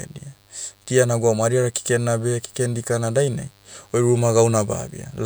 dikadia. Dia nagwaum ariara keken na beh keken dikana dainai, oi ruma gauna ba abia.